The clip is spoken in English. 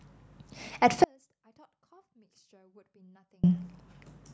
at nothing